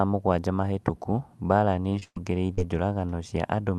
mũgwanja mahĩtũku, Mbaara nĩicũngĩrĩirie njũragano cia andũ